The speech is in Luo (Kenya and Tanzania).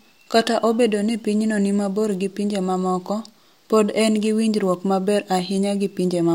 kata obedo ni pinyno ni mabor gi pinje mamoko, pod en gi winjruok maber ahinya gi pinje